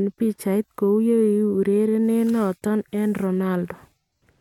en picheet ,kou yekiu urerenet noton en Ronaldo